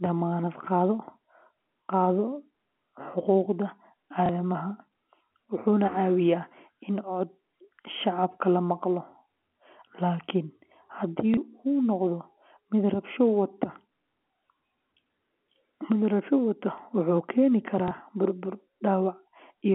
damaanad qaado xuquuqda aadanaha, wuxuuna caawiyaa in codka shacabka la maqlo. Laakiin haddii uu noqdo mid rabshado wata, wuxuu keeni karaa burbur, dhaawac, iyo